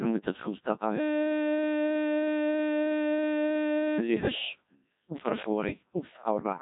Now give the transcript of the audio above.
לִמודה חְמס דקִיק יוּלי הש וְפַרְפוּרי، וּבִּצהא ו לְראחה.